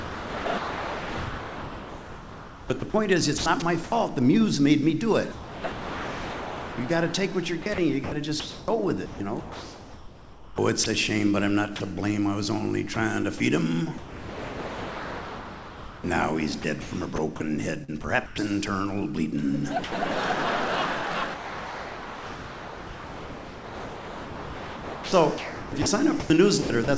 But the point is, it's not my fault. The muse made me do it. You got to take what you're getting. You got to just go with it. You know, it's, oh, it's a shame, but I'm not to blame. I was only trying to feed him. Now he's dead from a broken head and perhaps internal bleeding. so, if you sign up for the newsletter, that's